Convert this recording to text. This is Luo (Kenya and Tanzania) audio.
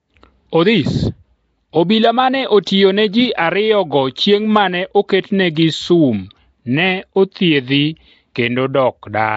Odhis, obila mane otiyo ne ji ariyo go chieng' mane oketnegi sum ne othiedhi kendo sok dala